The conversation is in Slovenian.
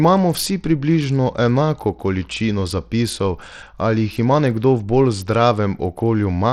imamo vsi približno enako količino zapisov ali jih ima nekdo v bolj zdravem okolju